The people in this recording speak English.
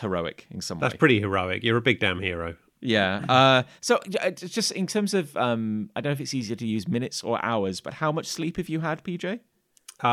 heroic in some That's way. That's pretty heroic. You're a big damn hero. Yeah. Uh, so just in terms of, um, I don't know if it's easier to use minutes or hours, but how much sleep have you had, PJ?